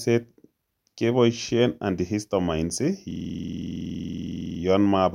keboisein antihistamines yon mabaa